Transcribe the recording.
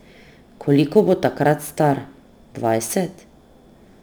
Koliko bo takrat star, dvajset?